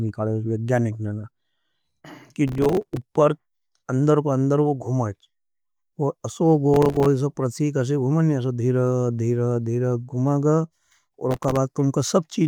मिकाले है, विज्ञानिक नहीं है, कि जो उपर अंदर को अंदर वो घुमा है, वो अशो गोलगोल प्रथीक अशो घुमा नहीं है। रडार के रडारे असी चीज़ है भाई, कि आप अगर रूम